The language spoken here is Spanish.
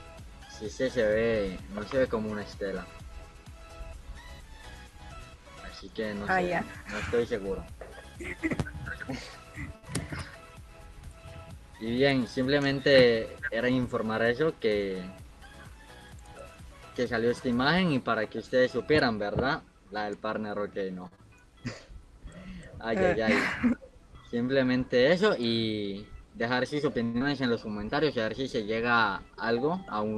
Si se ve, no se ve como una estela. Así que no, ah, no estoy seguro. Y bien, simplemente era informar eso que que salió esta imagen y para que ustedes supieran, ¿verdad? La del partner, ok, no. ay, ay, Simplemente eso y dejar sus opiniones en los comentarios a ver si se llega algo, a